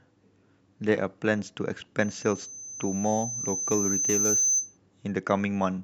there are plans to expand sales to more local retailers in the coming months